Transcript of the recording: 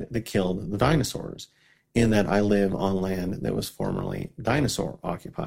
that killed the dinosaurs in that I live on land that was formerly dinosaur occupied.